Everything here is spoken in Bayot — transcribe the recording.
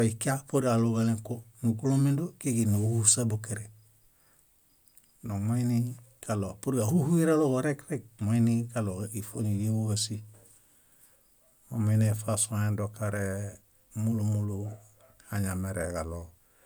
aiḃaikia pur kaɭo kólĩkonuġulomendo kíġinuġuhuśaboġaree. Mómuiniġaɭo purġahuhuyeraloho rekrek, moiniġaɭo ífoniyuġuġasii. Momuiniefasoe dokaree múlu múlu añamereġaɭo